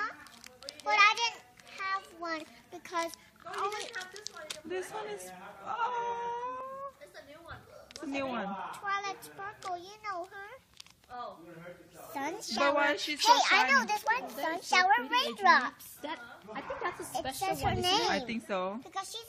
But I didn't have one because no, I only... this one. This one is... Oh. It's a new one. It's a new one. Twilight Sparkle, you know her. Oh. Sun shower. Why is she so hey, shiny? I know this one. Sun shower so raindrops. That, I think that's a special it says her one. Name. I think so. Because she's